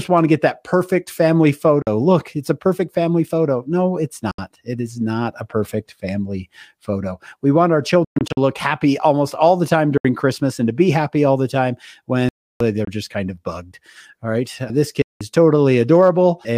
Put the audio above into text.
want to get that perfect family photo. Look, it's a perfect family photo. No, it's not. It is not a perfect family photo. We want our children to look happy almost all the time during Christmas and to be happy all the time when really they're just kind of bugged. All right. This kid is totally adorable